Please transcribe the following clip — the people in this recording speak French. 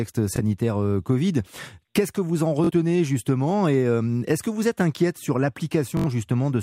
sanitaire euh, Covid. Qu'est-ce que vous en retenez justement Et euh, est-ce que vous êtes inquiète sur l'application justement de